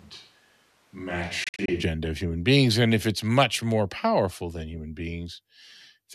match the agenda of human beings. And if it's much more powerful than human beings